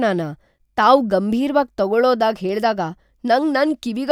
ತಾವ್ ಗಂಭೀರ್ವಾಗ್ ತಗೊಳೋದಾಗ್ ಹೇಳ್ದಾಗ ನಂಗ್ ನನ್ ಕಿವಿಗಳ್ನೇ